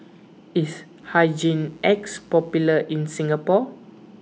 is Hygin X popular in Singapore